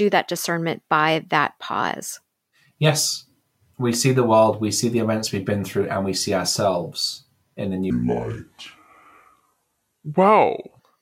do that discernment by that pause. Yes. We see the world, we see the events we've been through, and we see ourselves in a new light. Well,